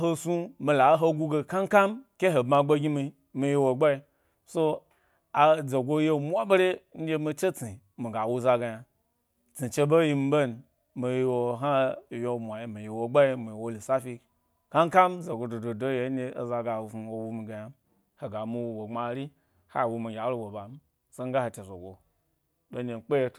he snu mi la he guge kan kan ke he bma ‘gbe gi mi mi yi wo gbae so a-zogo ye mwa bare nɗye mi che’ tsni miga wuza ge yna. Tsni che ɓe yi mi ɓen mi yi wu hna wye mwa mi yi gbae mi yi wo lissa fi kan kan zogo dodo yi’o ndye eza gas nu wo wumi ge ynan hega mi wu ɓo gbmari, ha wumi dye a lo bo ban tse nga hete zago ɓe nɗye n kpe tu